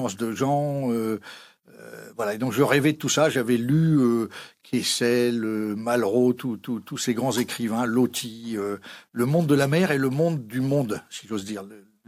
de gens, euh, voilà, et donc je rêvais de tout ça. J'avais lu euh, Kessel, euh, Malraux, tous ces grands écrivains, Loti, le monde de la mer et le monde du monde, si j'ose dire,